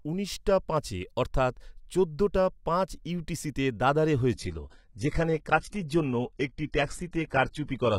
উনিশ টা পাঁচে অর্থাৎ চোদ্দটা পাঁচ ইউটিসিতে দাদারে হয়েছিল, যেখানে কাজটির জন্য একটি ট্যাক্সিতে কারচুপি করা